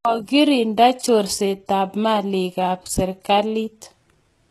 Kokirinda chorsetab malikab serikalit.